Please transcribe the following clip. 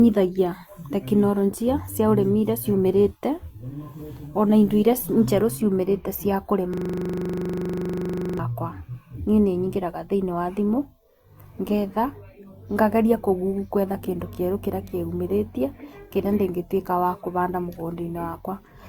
ndĩmenyithagia tekinoronjia cia ũrĩmi irĩa ciĩyumĩrĩtie ona indo irĩa njerũ ciumirite ciakũrĩma yakwa. Niĩ nĩ nyingĩraga thĩiniĩ wa thimũ ngetha ngageria kũ google gwetha kĩndũ kĩerũ kĩrĩa kĩyumĩritie, kĩrĩa ingĩtuĩka wa kũbanda mũgũnda-inĩ wakwa.